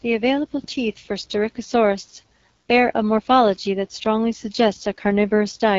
The available teeth for "Staurikosaurus" bear a morphology that strongly suggests a carnivorous diet.